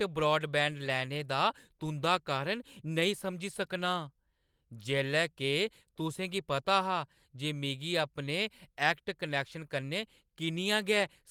broadband लैने दा तुंʼदा कारण नेईं समझी सकनां जेल्लै के तुसें गी पता हा जे मिगी अपने ऐक्ट कनैक्शन कन्नै किन्नियां गै